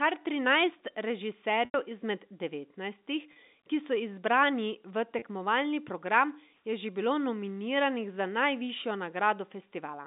Kar trinajst režiserjev izmed devetnajstih, ki so izbrani v tekmovalni program, je že bilo nominiranih za najvišjo nagrado festivala.